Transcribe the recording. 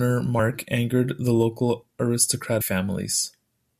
Mark angered the local aristocratic families.